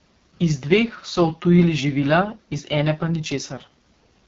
Iz dveh so odtujili živila, iz ene pa ničesar.